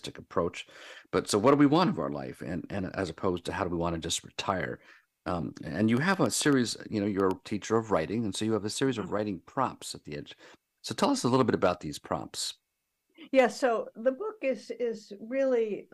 approach. But so, what do we want of our life, and and as opposed to how do we want to just retire? Um, and you have a series. You know, you're a teacher of writing, and so you have a series of mm-hmm. writing prompts at the edge. So, tell us a little bit about these prompts. Yeah, so the book is is really